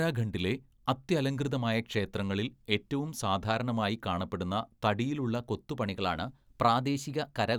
ഉത്തരാഖണ്ഡിലെ അത്യലംകൃതമായ ക്ഷേത്രങ്ങളിൽ ഏറ്റവും സാധാരണമായി കാണപ്പെടുന്ന തടിയിലുള്ള കൊത്തുപണികളാണ് പ്രാദേശിക